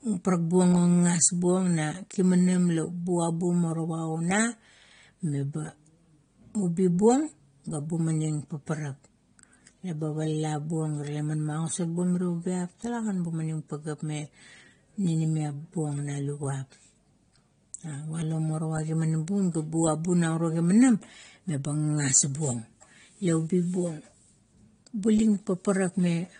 paparak buong o gagas na kimanam, la buvabu morowa una, leba ubi buong ga bumaning paparak. Leba palala buong ga rale magasor buong miro ubiap, ta lagan bumaning pagap me ninimiap buong na luvan. La valo morowa gimanam ga buvabu na uro gimanam eba gagas buong, le ubibuong bulin paparak me